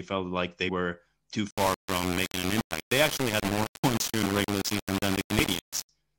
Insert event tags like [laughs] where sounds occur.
felt like they were too far from making an impact. They actually had more [laughs] points during the regular season than the Canadiens.